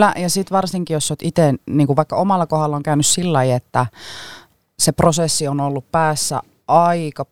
ja sitten varsinkin, jos olet itse, niin vaikka omalla kohdalla on käynyt sillä lailla, että se prosessi on ollut päässä aika